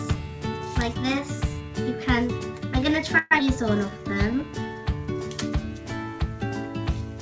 like this, you can, I'm going to try use all of them.